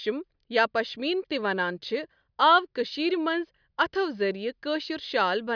یا پشمیٖن تہِ ونان چھِ، آو کٕشیٖرِ مٕنٛز اَتھو ذریعہ کٲشر شال